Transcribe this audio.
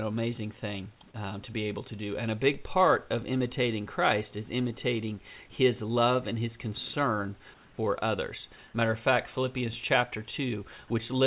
amazing thing um, to be able to do. And a big part of imitating Christ is imitating his love and his concern for others. Matter of fact, Philippians chapter 2, which